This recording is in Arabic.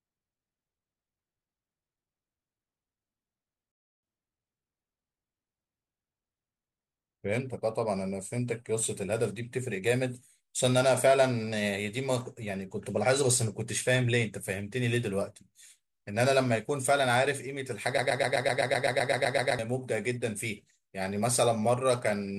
فهمتك اه طبعا انا فهمتك قصه الهدف دي بتفرق جامد خصوصا ان انا فعلا آه، دي ما يعني كنت بلاحظها بس ما كنتش فاهم ليه انت فهمتني ليه دلوقتي ان انا لما يكون فعلا عارف قيمة الحاجة مبدع جدا فيه يعني مثلا مرة كان